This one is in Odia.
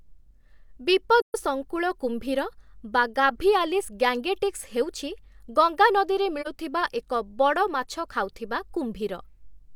ବିପଦ ସଙ୍କୁଳ କୁମ୍ଭୀର (ଗାଭିଆଲିସ୍ ଗ୍ୟାଙ୍ଗେଟିକ୍ସ) ହେଉଛି, ଗଙ୍ଗା ନଦୀରେ ମିଳୁଥିବା ଏକ ବଡ଼ ମାଛ ଖାଉଥିବା କୁମ୍ଭୀର ।